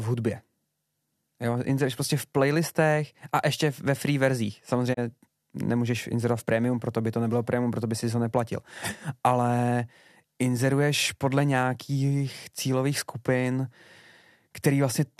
v hudbě. Jo, inzeruješ prostě v playlistech a ještě ve free verzích. Samozřejmě nemůžeš inzerovat v premium, proto by to nebylo premium, proto by si to neplatil. Ale inzeruješ podle nějakých cílových skupin, který vlastně